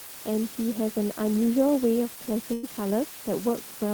and she has an unusual way of clashing colours that works well